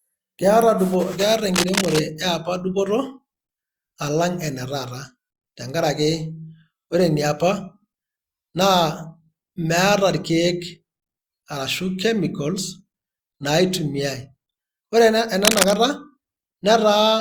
keeta enkitemore ye apa dupoto alang' ene taata.te nkaraki ore eniapa meeta irkeek arashu chemicals naitumiae. ore enena kata netaa